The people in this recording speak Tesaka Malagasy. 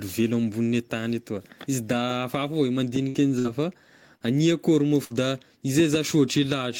velo ambonine tagny etoa, izy da hafahafa avao e mandinika an'iza fa hania akôry moa fa da izay zashy ohatry e lahatry